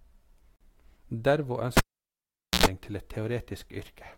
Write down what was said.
Dervo ønsker omskolering til et teoretisk yrke.